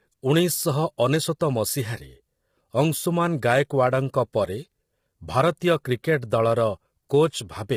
ଉଣେଇଶ ଶହ ଅନେଶତ ମସିହାରେ, ଅଂଶୁମାନ୍ ଗାଏକ୍ଓ୍ୱାଡଙ୍କ ପରେ, ଭାରତୀୟ କ୍ରିକେଟ ଦଳର କୋଚ୍ ଭାବେ